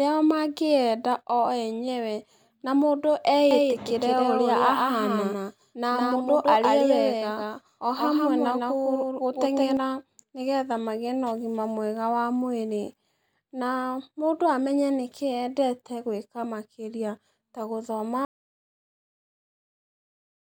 ũrĩa mangĩyenda o enyewe, na mũndũ eĩtĩkĩre o ũrĩa ahana, na mũndũ arĩe wega, ohamwe nagũ gũteng'era, nĩgetha magĩe na ũgima mwega wa mwĩrĩ, na mũndũ amenye nĩkĩ endete gwĩka makĩria, ta gũthoma